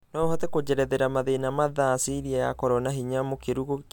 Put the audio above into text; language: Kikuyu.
no ũhote kũjerethera mathĩna mathaa Syria yakorwo na hinya mũkĩru gũkĩra